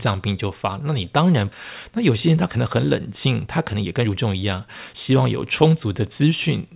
脏病就发，那你当然不那有些人他可能很冷静，他可能也跟如众一样，希望有充足的资讯。